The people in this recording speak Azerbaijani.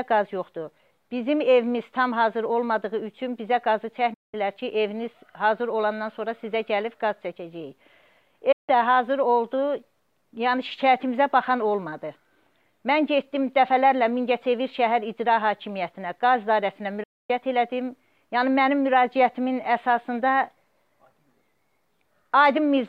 qaz yoxdur. Bizim evimiz tam hazır olmadığı üçün bizə qazı çəkmədilər ki, eviniz hazır olandan sonra sizə gəlib qaz çəkəcəyik. də hazır oldu, yəni şikayətimizə baxan olmadı. Mən getdim dəfələrlə Mingəçevir şəhər icra hakimiyyətinə, qaz dairəsinə müraciət elədim. Yəni mənim müraciətimin əsasında Aydın